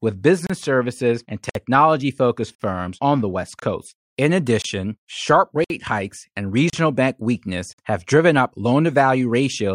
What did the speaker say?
with business services and technology focused firms on the West Coast. In addition, sharp rate hikes and regional bank weakness have driven up loan to value ratios